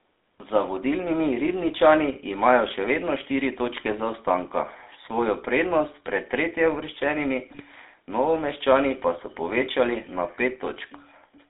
Za vodilnimi Ribničani imajo še vedno štiri točke zaostanka, svojo prednost pred tretjeuvrščenimi Novomeščani pa so povečali na pet točk.